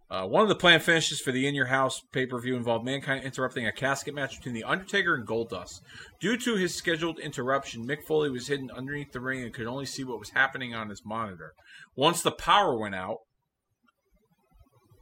Uh, one of the planned finishes for the In Your House pay per view involved Mankind interrupting a casket match between The Undertaker and Goldust. Due to his scheduled interruption, Mick Foley was hidden underneath the ring and could only see what was happening on his monitor. Once the power went out,